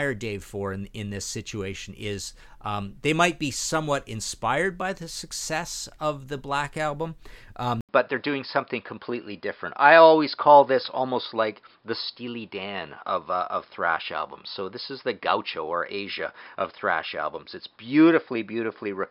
Dave for in in this situation is um, they might be somewhat inspired by the success of the Black Album, um, but they're doing something completely different. I always call this almost like the Steely Dan of, uh, of thrash albums. So this is the Gaucho or Aja of thrash albums. It's beautifully, beautifully